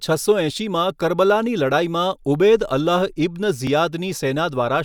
છસો એંશીમાં કરબલાની લડાઈમાં ઉબૈદ અલ્લાહ ઇબ્ન ઝિયાદની સેના દ્વારા